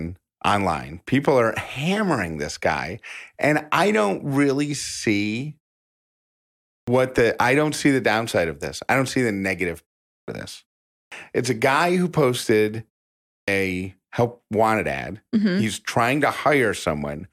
online. People are hammering this guy, and I don't really see what the I don't see the downside of this. I don't see the negative of this. It's a guy who posted a help wanted ad. Mm-hmm. He's trying to hire someone